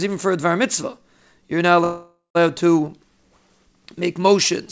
even for a dvar mitzvah, you're not allowed to make motions